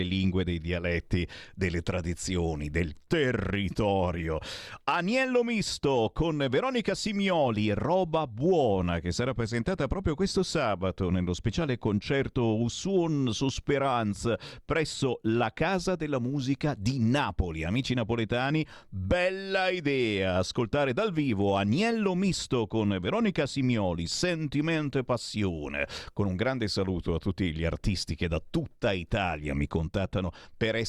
lingue, dei dialetti, delle tradizioni, del territorio. Agnello misto con Veronica Simioli, Roba Buona, che sarà presentata proprio questo sabato nello speciale concerto su Speranza presso la Casa della Musica di Napoli. Amici napoletani, bella idea ascoltare dal vivo Agnello misto con Veronica Simioli, sentimento e passione. Con un grande saluto a tutti gli artisti che da tutta Italia mi contattano per